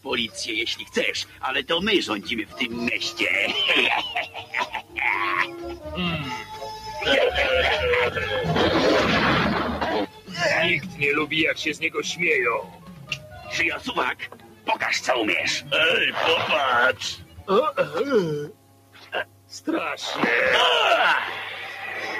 policję, jeśli chcesz, ale to my rządzimy w tym mieście. Nikt nie lubi, jak się z niego śmieją. Czy suwak? Pokaż, co umiesz. Ej, popatrz! O, Strasznie.